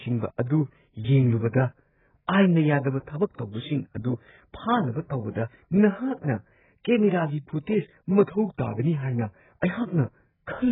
ꯍꯩꯁꯤꯡꯕ ꯑꯗꯨ ꯌꯦꯡꯂꯨꯕꯗ, ꯑꯥꯏꯟꯅ ꯌꯥꯗꯕ ꯊꯕꯛ ꯇꯧꯕꯁꯤꯡ ꯑꯗꯨ ꯐꯥꯅꯕ ꯇꯧꯕꯗ ꯅꯍꯥꯛꯅ ꯀꯦꯃꯦꯔꯥꯒꯤ ꯐꯨꯇꯦꯖ ꯃꯊꯧ ꯇꯥꯒꯅꯤ ꯍꯥꯏꯅ ꯑꯩꯍꯥꯛꯅ